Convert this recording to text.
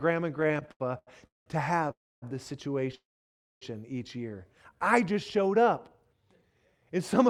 grandma and grandpa to have this situation each year. I just showed up. And some